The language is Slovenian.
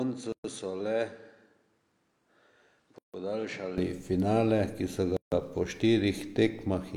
koncu so le podaljšali finale, ki so ga po štirih tekmah